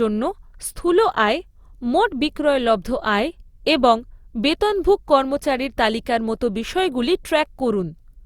জন্য স্থূল আয়, মোট বিক্রয়লব্ধ আয় এবং বেতনভুক কর্মচারির তালিকার মতো বিষয়গুলি ট্র্যাক করুন।